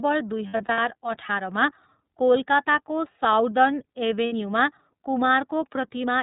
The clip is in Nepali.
दुई हजार अठाह्रमा कोलकाताको साउदर्न एभेन्यूमा कुमारको प्रतिमा